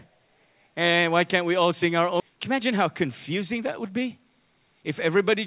And why can't we all sing our own Can you imagine how confusing that would be? If everybody